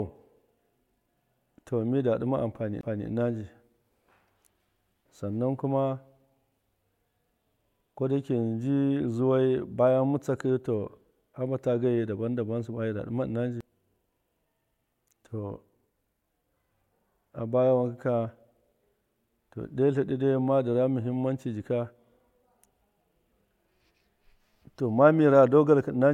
to mida ɗɨma ampani ɨna nji sannan kuma koda yake nji zuwai bayan mɨtsakɨ to hamba tau gaiyi dabam dabam siba mida ɗɨma ɨna nji to a baya wankaka to ɗe tleɗi dai ma dɨra mihimmanci jika to ma mi ra dogarakɨ ɨna